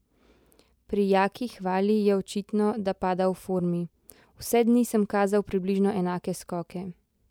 Pri Jaki Hvali je očitno, da pada v formi: "Vse dni sem kazal približno enake skoke.